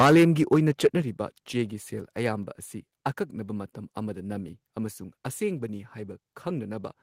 ꯃꯥꯂꯦꯝꯒꯤ ꯑꯣꯏꯅ ꯆꯠꯅꯔꯤꯕ ꯆꯦꯒꯤ ꯁꯦꯜ ꯑꯌꯥꯝꯕ ꯑꯁꯤ ꯑꯀꯛꯅꯕ ꯃꯇꯝ ꯑꯃꯗ ꯅꯝꯃꯤ ꯑꯃꯁꯨꯡ ꯑꯁꯦꯡꯕꯅꯤ ꯍꯥꯏꯕ ꯈꯪꯅꯅꯕ